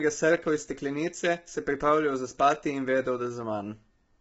ga srkal iz steklenice, se pripravljal zaspati in vedel, da zaman.